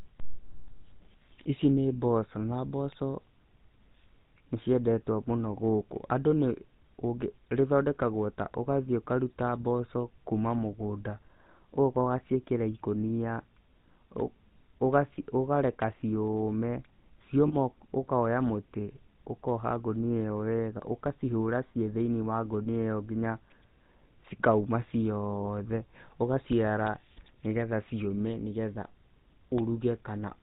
Ici nĩ mboco, na mboco nĩ ciendetwo mũno gũkũ, andũ nĩ, rĩthondekagwo ta ũgathiĩ ũkaruta mboco kuma mũgũnda, ũgoka ũgaciĩkĩra ikũnia, ũkareka ciũme, cioma ũkoya mũtĩ, ũkoha ngũnia ĩyo wega, ũgacihũra ciĩ thĩinĩ wa ngũnia ĩyo nginya cikauma ciothe, ũgaciara nĩgetha ciũme nĩgetha ũruge kana